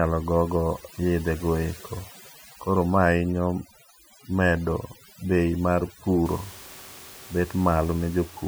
inyalo gogo yedhego eko, koro ma hiny medo bei mar puro bet malo ne jopur